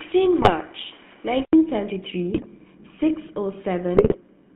sixteen March nineteen seventy three six O seven